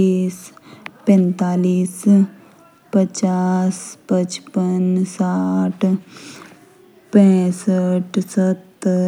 पेंतालिस, पचास, पचपन साथ, पेसट, सतर,